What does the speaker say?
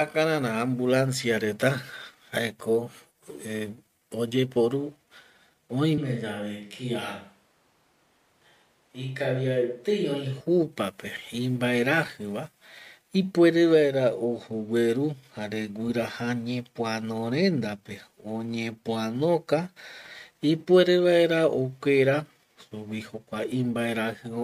Takarara ambulancia reta jaeko eh oyeporu oime yave kia ikavia etei oi jupape imbaerajiva ipuere vaera ojo gueru jare guiraja ñepoano rendape oñepoanoka ipuere vaera okuera jokua imbaeraji